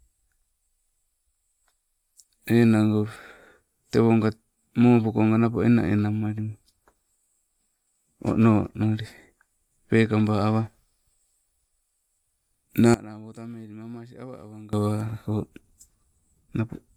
enango tewoo anga mokopo nga napo ena enang malima ono onoli. Peekaba awa, nana wotamelima amas awa awa gaa wako nappo